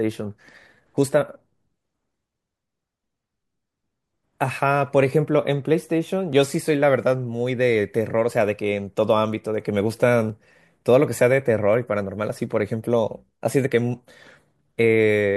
PlayStation. Justa, ajá, por ejemplo, en PlayStation yo sí soy la verdad muy de terror, o sea, de que en todo ámbito, de que me gustan todo lo que sea de terror y paranormal, así por ejemplo, así de que mm, eh,